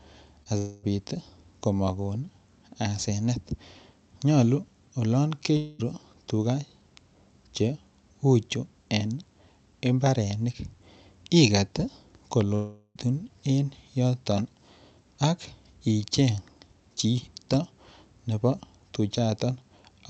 asi kobit komokon asenet nyolu olon kenyoru tuga Che uchu en mbarenik iket koloekitu en yoto ak icheng chito nebo tuchato